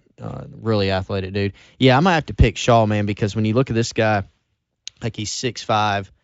uh, really athletic dude. Yeah, I might have to pick Shaw, man, because when you look at this guy, like he's six five